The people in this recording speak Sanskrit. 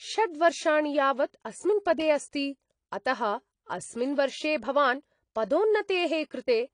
षड् वर्षाणि यावत् अस्मिन् पदे अस्ति, अतः अस्मिन् वर्षे भवान् पदोन्नतेः कृते